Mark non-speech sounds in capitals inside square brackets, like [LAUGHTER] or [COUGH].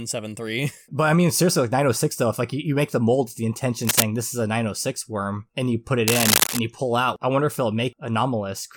173. [LAUGHS] But I mean, seriously, like 906 though, if like you, you make the mold with the intention saying this is a 906 worm and you put it in and you pull out, I wonder if it'll make anomalous